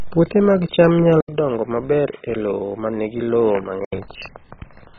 Puothe mag cham nyalo dongo maber e lowo ma nigi lowo mang'ich